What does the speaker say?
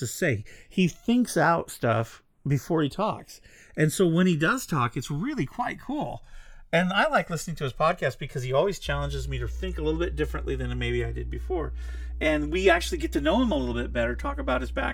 to say. He thinks out stuff before he talks, and so when he does talk, it's really quite cool. And I like listening to his podcast because he always challenges me to think a little bit differently than maybe I did before. And we actually get to know him a little bit better, talk about his